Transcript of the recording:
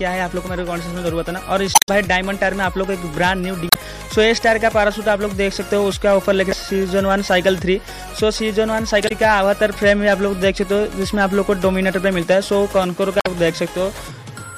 है आप लोग को मेरे कॉन्सेस में जरूर बताना और इस भाई डायमंड टायर में आप लोग को एक ब्रांड न्यू डीवीएस सो इस टायर का पारासूट आप लोग देख सकते हो उसका ऑफर लिख season one cycle three so season one cycle का आवातर फ्रेम भी आप लोग देख सकते हो जिसमें आप लोग को डोमिनेटर पर मिलता है सो कॉन्कोर लोग देख सकते हो